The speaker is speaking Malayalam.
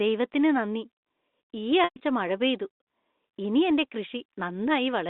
ദൈവത്തിന് നന്ദി, ഈ ആഴ്ച മഴ പെയ്തു. ഇനി എന്‍റെ കൃഷി നന്നായി വളരും.